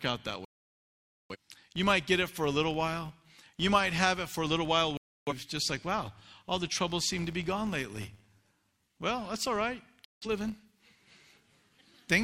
out that way, You might get it for a little while. You might have it for a little while you've just like, wow, all the troubles seem to be gone lately. Well, that's all right. living. Things